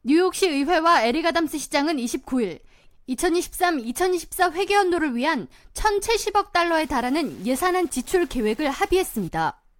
뉴욕시 의회와 에리가담스 시장은 29일 2023-2024 회계연도를 위한 1,070억 달러에 달하는 예산안 지출 계획을 합의했습니다.